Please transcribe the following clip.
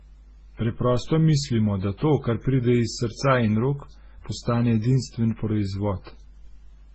Preprosto mislimo, da to, kar pride iz srca in rok, postane edinstven proizvod.